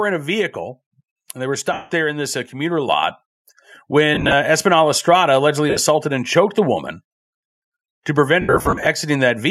were in a vehicle, and they were stopped there in this commuter lot when uh, Espinal Estrada allegedly assaulted and choked the woman to prevent her from exiting that